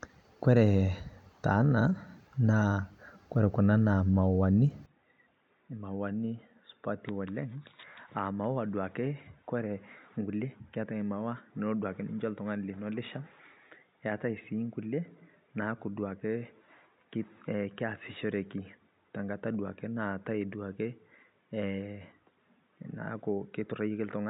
kore taa ana naa kore kuna naa mauwani, mauwani supati oleng a maua duake kore nkulie keatai maua nilo duake ninsho ltungani lino lisham eatai sii nkulie naaku duake keasichoreki tankata duake naatai duake naaku keiturayieki ltungani